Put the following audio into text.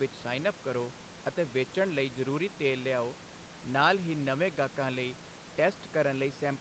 ਵਿੱਚ sign up ਕਰੋ ਅਤੇ ਵੇਚਣ ਲਈ ਜ਼ਰੂਰੀ ਤੇਲ ਲਿਆਓ, ਨਾਲ ਹੀ ਨਵੇਂ ਗਾਹਕਾਂ ਲਈ ਟੈਸਟ ਕਰਨ ਲਈ ਸੈਂਪਲ